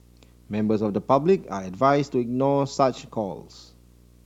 members of the public are advised to ignore such calls